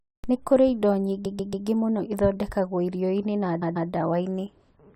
Na nĩ kũrĩ indo nyingĩ mũno ithondekagwo irio-inĩ na ndawa-inĩ.